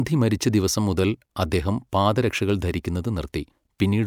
മരിച്ച ദിവസം മുതൽ അദ്ദേഹം പാദരക്ഷകൾ ധരിക്കുന്നത് നിർത്തി,